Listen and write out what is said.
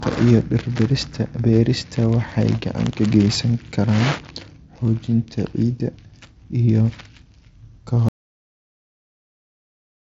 iyo dhir beerista waxay gacan ka geysan karaan xoojinta ciidda iyo ka